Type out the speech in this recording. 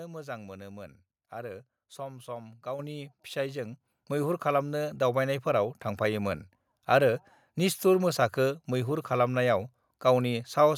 मोजां मोनो मोन आरो सम सम गावनि फोसायजों मैहुर खालामनो दावबायनायफोराव थांफायोमोन आरो निस्थुर मोसाखो मैहुर खालामनायाव गावनि साहसनि